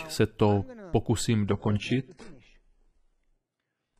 se to pokusím dokončit,